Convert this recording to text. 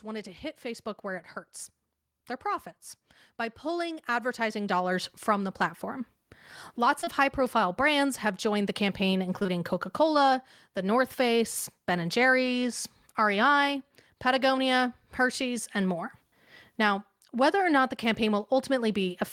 wanted to hit Facebook where it hurts their profits by pulling advertising dollars from the platform. Lots of high-profile brands have joined the campaign including Coca-Cola, The North Face, Ben & Jerry's, REI, Patagonia, Hershey's, and more. Now, whether or not the campaign will ultimately be